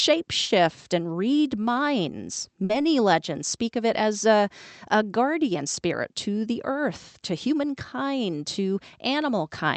shapeshift and read minds. Many legends speak of it as a, a guardian spirit to the earth, to humankind, to animal